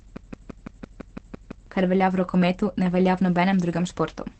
kar velja v rokometu, ne velja v nobenem drugem športu.